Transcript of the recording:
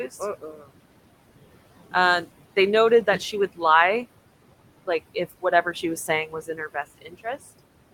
Uh-uh. uh-uh. Uh, they noted that she would lie, like if whatever she was saying was in her best interest,